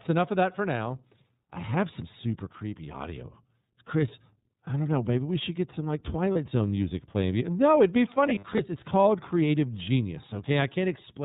enough of that for now. I have some super creepy audio. Chris, I don't know, maybe we should get some like Twilight Zone music playing. No, it'd be funny, Chris. It's called creative genius, okay? I can't explain